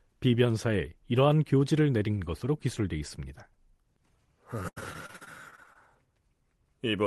비변사에 이러한 교지를 내린 것으로 기술되어 있습니다.